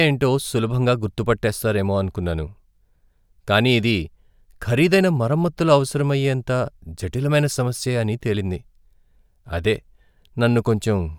యేంటో సులభంగా గుర్తుపట్టేస్తారేమో అనుకున్నాను, కానీ ఇది ఖరీదైన మరమ్మతులు అవసరమయ్యేంత జటిలమైన సమస్య అని తేలింది. అదే నన్ను కొంచెం